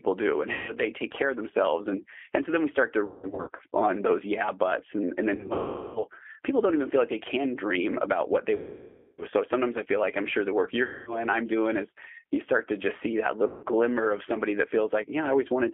do and would they take care of themselves? And, and so then we start to really work on those yeah, buts. And, and then once people, people don't even feel like they can dream about what they So sometimes I feel like I'm sure the work you're I'm doing is you start to just see that little glimmer of somebody that feels like, yeah, I always wanted